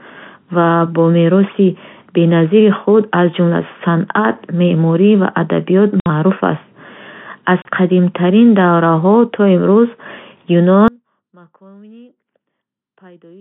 ва бо мероси беназири худ, аз ҷумла санъат, меъморӣ ва адабиёт маъруф аст. Аз қадимтарин давраҳо то имрӯз, Юнон пайдоиши